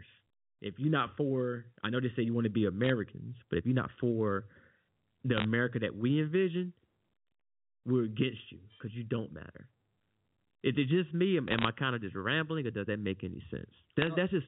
If you're not for, I know they say you want to be Americans, but if you're not for the America that we envision, we're against you because you don't matter. Is it just me? Am, am I kind of just rambling, or does that make any sense? That, that's just